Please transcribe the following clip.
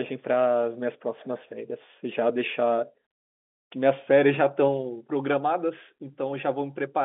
para as minhas próximas férias. Já deixar que minhas férias já estão programadas, então eu já vou me preparar